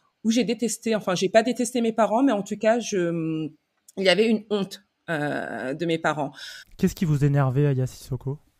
où j'ai détesté, enfin j'ai pas détesté mes parents, mais en tout cas, je, il y avait une honte euh, de mes parents. Qu'est-ce qui vous énervait à Yassisoko